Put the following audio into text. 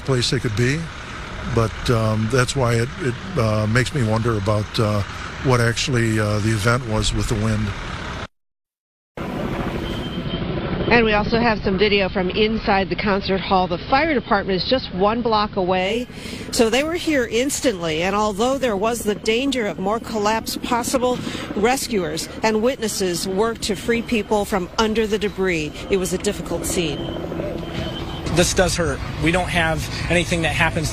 place they could be, but um, that's why it, it uh, makes me wonder about uh, what actually uh, the event was with the wind. And we also have some video from inside the concert hall. The fire department is just one block away, so they were here instantly. And although there was the danger of more collapse possible, rescuers and witnesses worked to free people from under the debris. It was a difficult scene this does hurt. We don't have anything that happens